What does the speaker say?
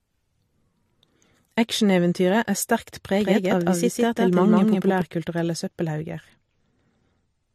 Actioneventyret er sterkt preget av visitter til mange populærkulturelle søppelhauger.